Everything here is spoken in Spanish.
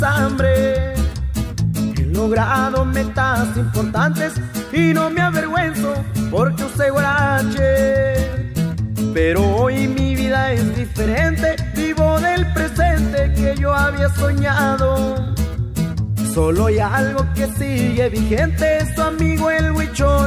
hambre logrado metas importantes y no me avergüenzo porque usé guarache. Pero hoy mi vida es diferente, vivo del presente que yo había soñado. Solo hay algo que sigue vigente, es amigo el huichol,